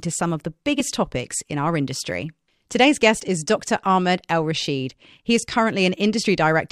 some of the biggest topics in our industry. Today's guest is Dr. Ahmed El Rashid. He is currently an industry director